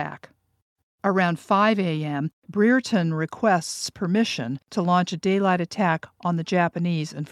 attack. Around 5 a.m., Brereton requests permission to launch a daylight attack on the Japanese in